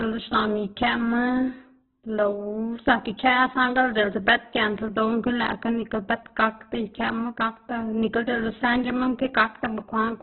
diꞌltse xlaꞌnma ikëꞌma loꞌwu zak ikëꞌ saꞌngl diꞌltse bët giend ldoꞌ guꞌn ki lëꞌkga nikl bët gak ikëꞌma gakda nikl diꞌltse zënc̲h̲ema guꞌn ki gakda bukwaꞌn